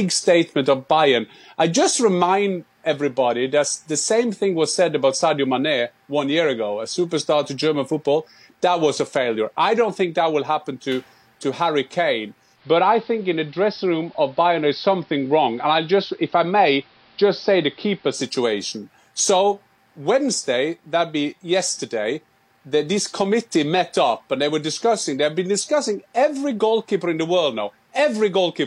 statement of Bayern. I just remind everybody that the same thing was said about Sadio Mane one year ago, a superstar to German football. That was a failure. I don't think that will happen to to Harry Kane. But I think in the dressing room of Bayern, there's something wrong. And I'll just, if I may, just say the keeper situation. So Wednesday, that'd be yesterday, that this committee met up and they were discussing. They've been discussing every goalkeeper in the world now. Every goalkeeper